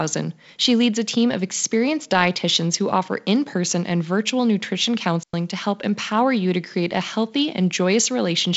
She leads a team of experienced dietitians who offer in person and virtual nutrition counseling to help empower you to create a healthy and joyous relationship